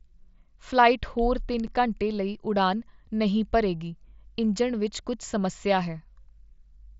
flight ਹੋਰ ਤਿੰਨ ਘੰਟੇ ਲਈ ਉਡਾਣ ਨਹੀਂ ਭਰੇਗੀ ਇੰਜਣ ਵਿੱਚ ਕੁੱਝ ਸਮੱਸਿਆ ਹੈ